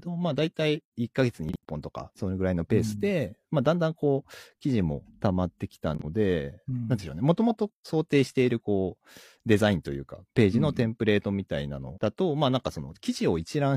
ど、まあ大体1ヶ月に1本とか、そのぐらいのペースで、うん、まあだんだんこう、記事も溜まってきたので、うん、なんでしょうね、もともと想定しているこう、デザインというか、ページのテンプレートみたいなのだと、うん、まあなんかその記事を一覧